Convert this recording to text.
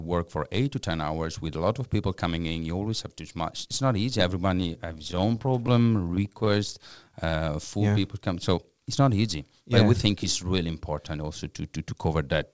work for eight to ten hours with a lot of people coming in. You always have to. Smash. It's not easy. Everybody has his own problem, request, uh, yeah. people come. So it's not easy. Yeah. But we think it's really important also to to, to cover that aspect